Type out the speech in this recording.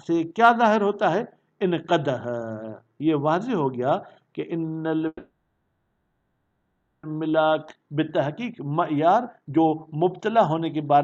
سے کیا ظاہر ہوتا ہے یہ واضح ہو گیا کہ ان الملاک بتحقیق معیار جو مبتلا ہونے کے بارے